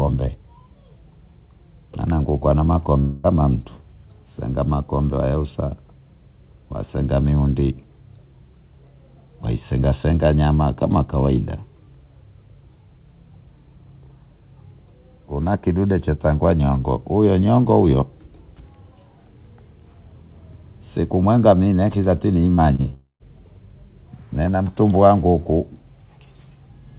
maana nguku anamakombe kama mtu sengamakombe wayaosha wasenga mihundi waisengasenga nyama kama kawaida kunakidude katanyongo, huyo nyongo huyo sikumwenga ekatimwanyi nenamtungwanguku